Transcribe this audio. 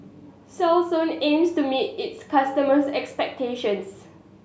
Selsun aims to meet its customers' expectations